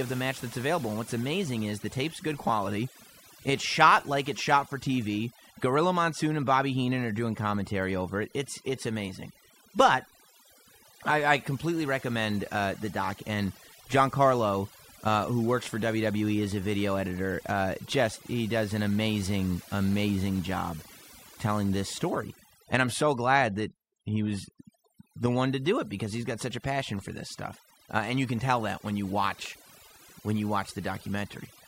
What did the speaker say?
of the match that's available. And what's amazing is the tape's good quality. It's shot like it's shot for TV. Gorilla Monsoon and Bobby Heenan are doing commentary over it. It's it's amazing. But I, I completely recommend uh, the doc and John Carlo, uh, who works for WWE as a video editor. Uh, just he does an amazing, amazing job telling this story, and I'm so glad that he was the one to do it because he's got such a passion for this stuff uh, and you can tell that when you watch when you watch the documentary.